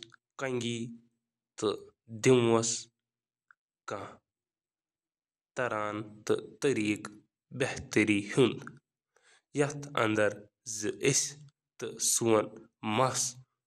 chignon